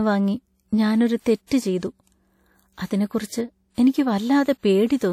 വാങ്ങി ഞാൻ ഒരു തെറ്റ് ചെയ്തു, അതിനെക്കുറിച്ച് എനിക്ക് വല്ലാതെ പേടി